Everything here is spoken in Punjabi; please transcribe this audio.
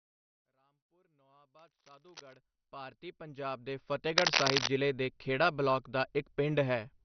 ਰਾਮਪੁਰ ਨੌਆਬਾਦ ਸਾਧੂਗੜ੍ਹ ਭਾਰਤੀ ਪੰਜਾਬ ਦੇ ਫ਼ਤਹਿਗੜ੍ਹ ਸਾਹਿਬ ਜ਼ਿਲ੍ਹੇ ਦੇ ਖੇੜਾ ਬਲਾਕ ਦਾ ਇੱਕ ਪਿੰਡ ਹੈ।